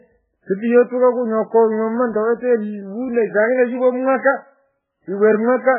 Topyo nyo kagh nyoman. towetenyi wunoy saingine kiwoo mwaka. kiwer mwaka.